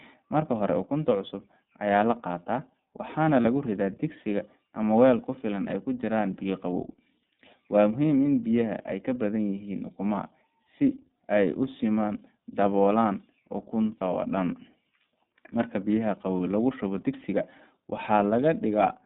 Marka hore, ukunta cusub ayaa la qaataa, waxaana lagu ridaa digsiga ama weel ku filan oo ay ku jiraan biyo qabow. Waa muhiim in biyaha ay ka badan yihiin ukumaha, si ay si siman u daboolaan ukunta oo dhan. Marka biyaha qabow lagu shubo digsiga, waxaa la dhigaa